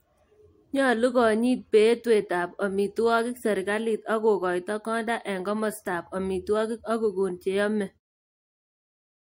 Nyalu konyit beetweetab amiitwogik serikalit ak kogoito kondaa eng komostaab amitwokik ako kokon cheyome